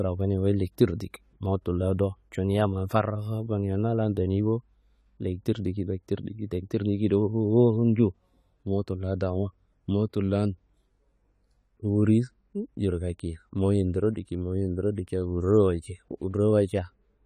gonu wuyi lektirro diki, mowu tullan dowo cinia ma farrrrrrr gonia na lan dani bo lektir diki, lektir diki, lektir diki dowo nju. Mowu tullan mowu tullan wuri yirkaki mowu yindiro diki, mowu yindiro dikia wurro walci wurro walca.